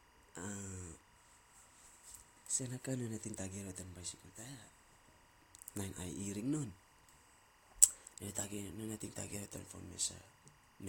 sen na kaa nyo nating tagei rou ya tan baisi kol tayaa, nainy ai iring non. Non tagei nyo nating rou ya tan fo mesa